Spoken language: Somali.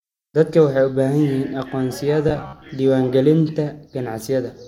Dadku waxay u baahan yihiin aqoonsiyada diiwaangelinta ganacsiyada.